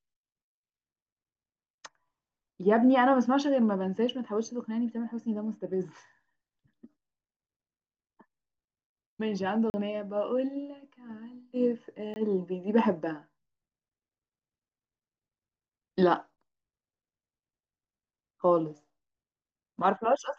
يا ابني أنا ما بسمعش غير ما بنساش ما تحاولش تقنعني بتامر حسني ده مستفز ماشي عنده أغنية بقول لك علي في قلبي دي بحبها لا خالص ما اعرفهاش أصلا